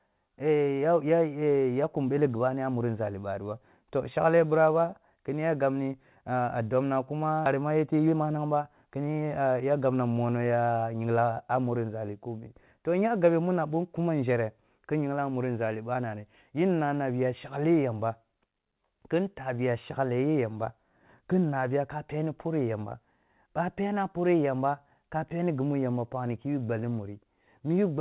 ya kum bele gibani a muri nzali rib a. to shaghe biraba kini ya gabni a dobno kuma, gibari yete yol manany ba, kiniyi yagabna mono ya yingla a muro nzali kobe. To nya gab mun abo nkuman nzhere ki nyingla in a muri nzali bana ri, yin nana biya shagle yamba kin nabiya ka shagli pore yamba, bap ere pore yamba, ka peni gini gimu yyamba pakhni, ki yu gballi muri, mu iya